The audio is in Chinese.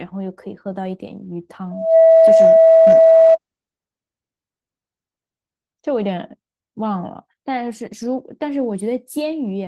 后又可以喝到一点鱼汤，就是这我有点忘了。但是如但是我觉得煎鱼也